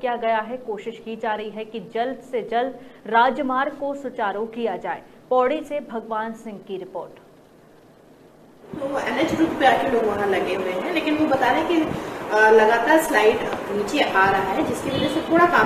किया गया है कोशिश की जा रही है कि जल्द से जल्द राजमार्ग को सुचारू किया जाए पौड़ी से भगवान सिंह की रिपोर्ट तो एनएच रूट पे आके लोग वहाँ लगे हुए हैं लेकिन वो बता रहे हैं कि लगातार स्लाइड नीचे आ रहा है जिसकी वजह से थोड़ा काम